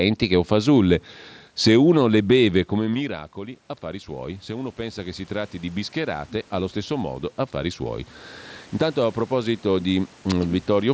o fasulle. Se uno le beve come miracoli, affari suoi. Se uno pensa che si tratti di bischerate, allo stesso modo, affari suoi. Intanto a proposito di mm, Vittorio